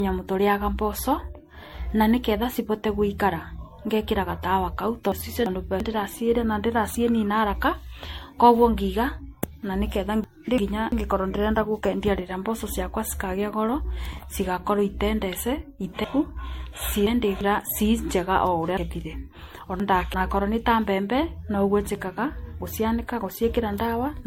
tũnyamu tũrĩaga mboco na nĩketha cibote gũikara, ngekĩra gatawa kau tondũ mboco icio ndĩracirĩma ndiracinina haraka kwoguo ngĩiga na nĩketha nginya ndingĩkorwo rĩrĩa ngenda gũkendia rĩrĩa mboco ciakwa cikagia goro cigagĩkorwo itendĩku ciĩ njega taũrĩa ndacigethire ona akorwo nĩta mbembe noguo njĩkaga, gũcianĩka, guciĩkĩra ndawa